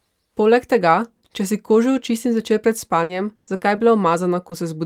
Poleg tega, če si kožo očistim zvečer pred spanjem, zakaj bi bila umazana, ko se